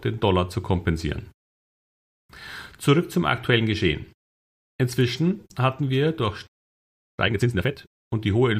den Dollar zu kompensieren. Zurück zum aktuellen Geschehen. Inzwischen hatten wir durch steigende Zinsen der Fed und die hohe